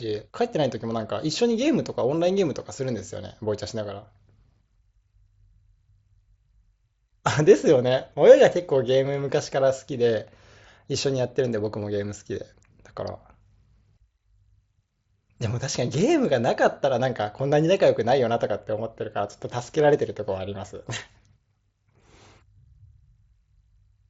し、帰ってない時もなんか一緒にゲームとかオンラインゲームとかするんですよね、ボイチャしながら。あ、ですよね。親が結構ゲーム昔から好きで、一緒にやってるんで僕もゲーム好きで。だから、でも確かにゲームがなかったらなんかこんなに仲良くないよなとかって思ってるから、ちょっと助けられてるとこはあります。